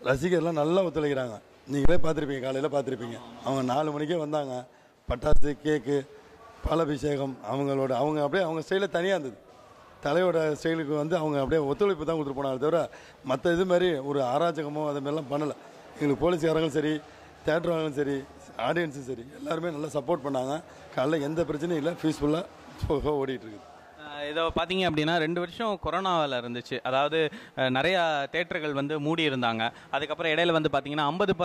ரசிகர்லாம் நல்லா ஒத்துழைக்கிறாங்க நீங்களே பார்த்துருப்பீங்க காலையில் பார்த்துருப்பீங்க அவங்க நாலு மணிக்கே வந்தாங்க பட்டாசு கேக்கு பாலபிஷேகம் அவங்களோட அவங்க அப்படியே அவங்க ஸ்டைலில் தனியாக இருந்தது தலையோட ஸ்டைலுக்கு வந்து அவங்க அப்படியே ஒத்துழைப்பு தான் கொடுத்துட்டு போனாங்க தவிர மற்ற இது மாதிரி ஒரு ஆராஜகமோ அது மாதிரிலாம் பண்ணலை எங்களுக்கு போலீஸ்காரங்களும் சரி தேட்டராங்களும் சரி ஆடியன்ஸும் சரி எல்லாருமே நல்லா சப்போர்ட் பண்ணாங்க காலைல எந்த பிரச்சனையும் இல்லை பீஸ்ஃபுல்லாக ஓடிட்டுருக்குது இதை பார்த்தீங்க அப்படின்னா ரெண்டு வருஷம் கொரோனாவில் இருந்துச்சு அதாவது நிறையா தேட்டர்கள் வந்து மூடி இருந்தாங்க அதுக்கப்புறம் இடையில வந்து பார்த்தீங்கன்னா ஐம்பது